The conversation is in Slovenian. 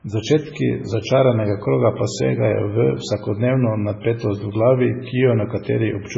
Začetki začaranega kroga pa segajo v vsakodnevno napetost v glavi, ki jo nekateri